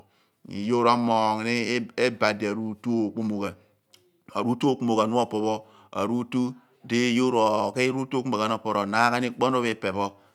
mo yoor omoogh ni ibadi aruutu ookpomoghan ku aruutu ookpomoghan pho ipe pho yoor oghi, yoor r'onaghan ni ikpo ohnu pho ipe pho